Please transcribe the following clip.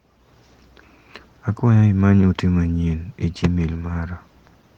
Akwayo imany ote manyien e gmail mara.